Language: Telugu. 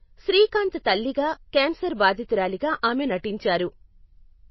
శ్రీకాంత్ తల్లిగా, కేన్సర్ బాధితురాలిగా ఆమె నటించారు.